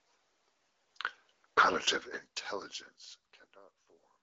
Cognitive Intelligence cannot form